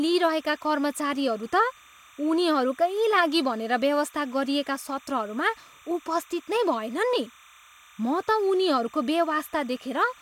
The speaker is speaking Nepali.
लिइरहेका कर्मचारीहरू त उनीहरूकै लागि भनेर व्यवस्था गरिएका सत्रहरूमा उपस्थित नै भएनन् नी। म त उनीहरूको बेवास्ता देखेर